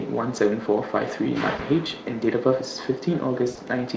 one seven four five three nine H and Date of birth IS fifteen August nineteen